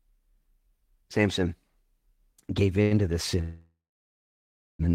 Samson gave into this sin and